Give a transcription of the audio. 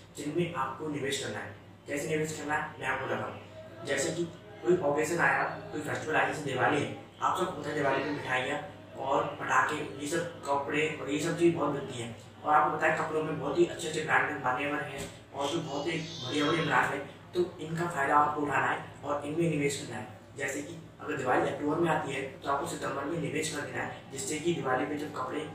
जिनमें आपको निवेश करना है कैसे निवेश करना है मैं आपको बताऊँ जैसे कि कोई ऑकेजन आया कोई फेस्टिवल आया जैसे दिवाली है आप सब पता है दिवाली में मिठाइयाँ और पटाखे ये सब कपड़े और ये सब चीज़ बहुत मिलती है और आपको पता है कपड़ों में बहुत ही अच्छे अच्छे ब्रांड बने हुए हैं और जो बहुत ही बढ़िया बढ़िया ब्रांड है तो इनका फ़ायदा आपको उठाना है और इनमें निवेश करना है जैसे कि अगर दिवाली अक्टूबर में आती है तो आपको सितंबर में निवेश कर देना है जिससे कि दिवाली पे जब कपड़े